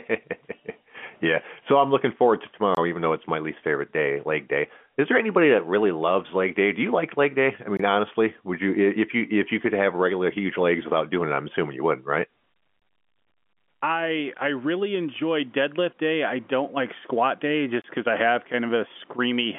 yeah. So I'm looking forward to tomorrow, even though it's my least favorite day, leg day. Is there anybody that really loves leg day? Do you like leg day? I mean, honestly, would you if you if you could have regular huge legs without doing it? I'm assuming you wouldn't, right? I I really enjoy deadlift day. I don't like squat day just because I have kind of a screamy